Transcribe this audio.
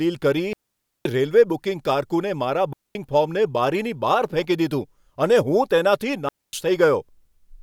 દલીલ કરી railway booking કારકુને મારા બુકિંગ ફોર્મને બારીની બહાર ફેંકી દીધું અને હું તેનાથી થઈ ગયો.